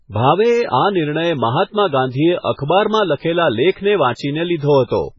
ભાવેએ આ નિર્ણય મહાત્મા ગાંધીએ લખેલા અખબારમાં લખેલા લેખને વાંચીને લીધો હતો.